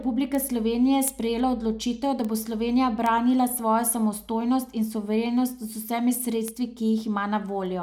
Republike Slovenije je sprejelo odločitev, da bo Slovenija branila svojo samostojnost in suverenost z vsemi sredstvi, ki jih ima na voljo.